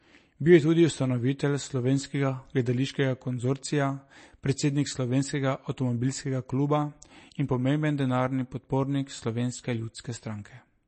Bil je tudi ustanovitelj Slovenskega gledališkega konzorcija, predsednik slovenskega Avtomobilskega kluba in pomemben denarni podpornik Slovenske ljudske stranke.